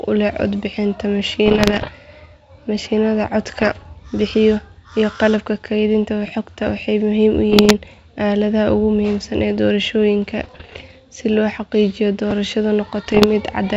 u leh cod bixinta mishiinada codka codbixinta iyo qalabka kaydinta xogta waxay ka mid yihiin aaladaha ugu muhiimsan ee doorashooyinka si loo xaqiijiyo in doorashadu noqoto mid